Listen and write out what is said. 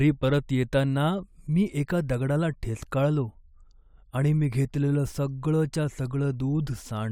परत येताना मी एका दगडाला ठेचकाळलो आणि मी घेतलेलं सगळंच्या सगळं दूध सांडलं